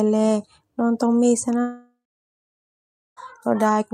Hele nonton mesang lodaek